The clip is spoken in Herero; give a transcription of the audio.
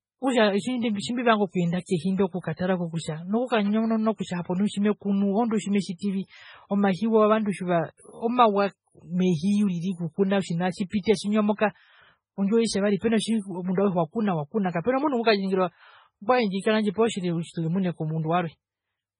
Okutja otji otjimbivanga okuyenda kehi ndo okukatara kokutja nokukanyonona kutja nu hapo tjimekunu oondi tjimetjitivi omahi wovandu tjiva omawa mehi uriri okukuna otjina atjipiti atjinyomoka. Ondjiwo oitjavari peno tji omundu auhe wakuna wakuna kapena mundu ngukaningira mbwae arikana ndjipao tjilemune komundu warwe